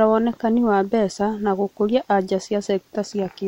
wonekani wa mbeca, na gũkũria anja cia cekita cia